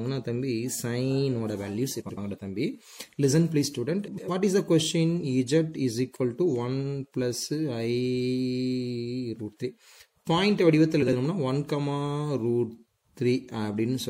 தம்பி சைனோட வேல்யூஸ் இருப்பாங்கடா தம்பி listen please student what is the question Z is equal to one plus I root three point வடிவத்தில் எழுதணும்னா one comma root three அப்படின்னு